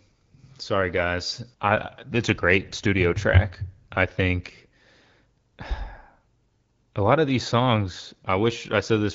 Sorry, guys. I, it's a great studio track. I think a lot of these songs, I wish I said this